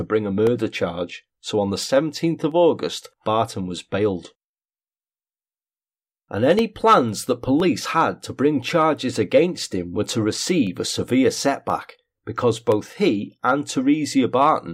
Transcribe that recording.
bring a murder charge. So on the 17th of August, Barton was bailed and any plans that police had to bring charges against him were to receive a severe setback because both he and Theresia Barton